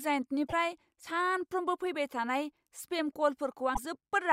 जायेन्टनिफ्राय सानफ्रोमबो फैबाय थानाय स्पेम क'लफोरखौ आं जोबोद